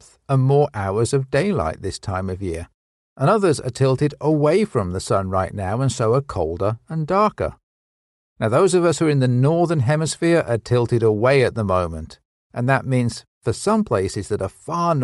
and more hours of daylight this time of year. And others are tilted away from the sun right now and so are colder and darker. Now, those of us who are in the northern hemisphere are tilted away at the moment, and that means for some places that are far